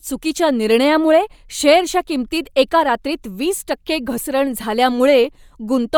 चुकीच्या निर्णयामुळे शेअरच्या किंमतीत एका रात्रीत वीस टक्के घसरण झाल्यामुळे